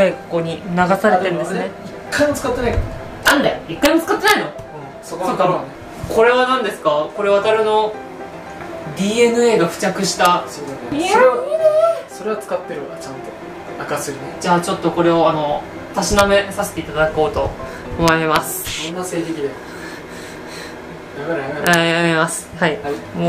ここに流されてるんですね一回も使ってないなんだよ一回も使ってないのそこの多これは何ですかこれ渡るの DNA が付着したそれはそれは使ってるわちゃんと赤すりねじゃあちょっとこれをあのたしなめさせていただこうと思いますそんな性的でやめろやめやめますはい、はい、も